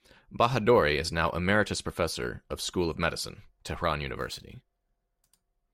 Bahadori is now Emeritus Professor of School of Medicine, Tehran University.